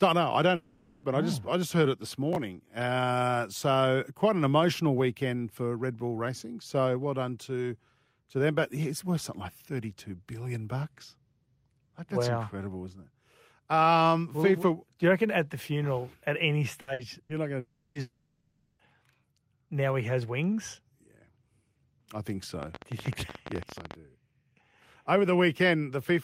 Don't know. I don't happened. Oh. I just I just heard it this morning. Uh, so quite an emotional weekend for Red Bull Racing. So well done to to them. But it's worth something like thirty two billion bucks. Like, that's wow. incredible, isn't it? Um, well, FIFA. do you reckon at the funeral, at any stage, you're not going use Now he has wings. Yeah, I think so. Do you think? yes, I do. Over the weekend, the FIFA